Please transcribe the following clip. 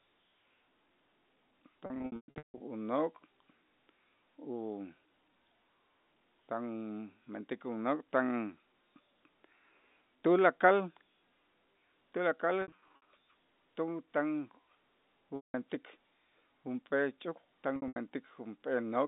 tan umentik unok' u tan mentik unok', tan tulakal tulakal tu tan umentik junp'ee ch'uuk tan umentik junp'ee nok'